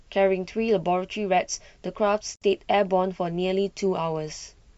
carrying three laboratory rats the craft stayed airborne for nearly two hours